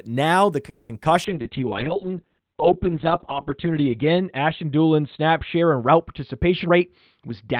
now the concussion to T.Y. Hilton opens up opportunity again. Ashton Dulin's snap share and route participation rate was